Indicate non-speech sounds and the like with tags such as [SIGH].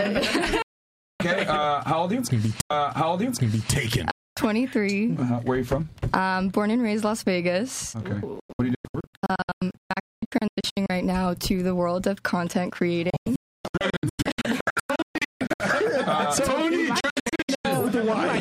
Albanian. Okay. Uh, how old are you? It's gonna be. Uh, how old are you? It's gonna be taken. 23. Uh, where are you from? Um, born and raised Las Vegas. Okay. What do you do for work? Um, I'm actually transitioning right now to the world of content creating. Oh, I thought it was trans. [LAUGHS] Tony. [LAUGHS] Uh, Tony, transition. What,